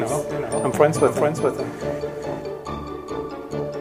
he's, you know, I'm friends with him.